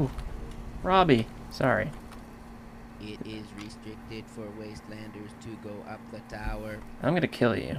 Robbie. Sorry. It is restricted for wastelanders to go up the tower. I'm going to kill you.